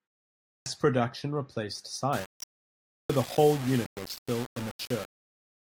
production replaced science, the whole unit was still immature.